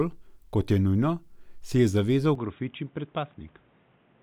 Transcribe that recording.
kot je nujno, si je zavezal grofičin predpasnik.